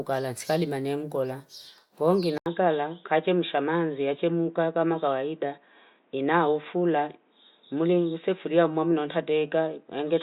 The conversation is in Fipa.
kala, tsikali manye mkola. Kwa hongi na kala, kache mshamanzi, kache muka kama kawahida. Ina ufula, mwini usifuria mwamu no tateka, enge